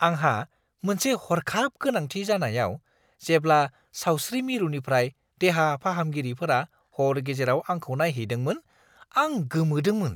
आंहा मोनसे हरखाब गोनांथि जानायाव जेब्ला सावस्रि मिरुनिफ्राय देहा फाहामगिरिफोरा हर गेजेराव आंखौ नायहैदोंमोन आं गोमोदोंमोन